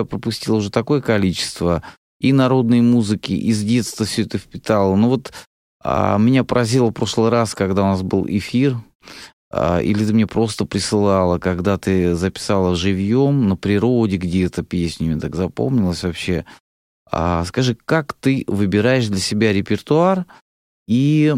пропустила уже такое количество и народной музыки, и с детства все это впитала. но ну вот а, меня поразило в прошлый раз, когда у нас был эфир, а, или ты мне просто присылала, когда ты записала живьем на природе где-то песню, мне так запомнилось вообще. А скажи, как ты выбираешь для себя репертуар и